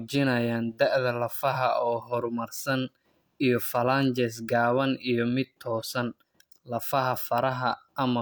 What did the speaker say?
muujinayaan da'da lafaha oo horumarsan iyo phalanges gaaban iyo mid toosan (lafaha faraha iyo/ama